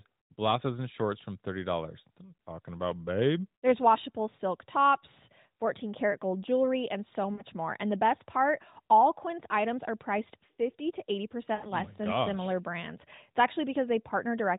blouses and shorts from $30. I'm talking about, babe. There's washable silk tops, 14 karat gold jewelry, and so much more. And the best part, all Quince items are priced 50 to 80% less oh than gosh. similar brands. It's actually because they partner directly